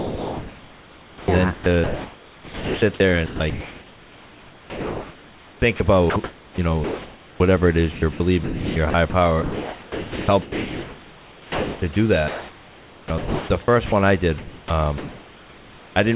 long, and yeah. then to to just sit there and like, you know, think about you know whatever it is you're believing in, your higher power yeah. is is helping you to to do that. You know, the the first one I did, um, I didn't